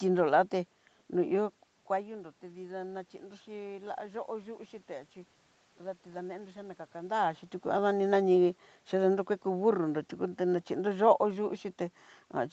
kitinró latée luyoo kuani nró tida naxhidoxí layo'o yúu xité, chí date danendoxiá ná kakandaxí, tuyú adi ni ña nrivii chedé nani kú burru nró nó xhí naxhinó yo'o yuté,